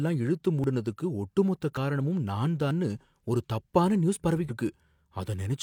எல்லாம் இழுத்து மூடுனதுக்கு ஒட்டுமொத்த காரணமும் நான்தான்னு ஒரு தப்பான நியூஸ் பரவிக்கிட்டு இருக்கு, அத